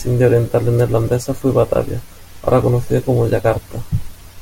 Indias Orientales Neerlandesas fue Batavia, ahora conocida como Yakarta.